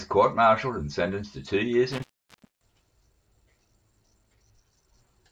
court-martialed and sentenced to two years'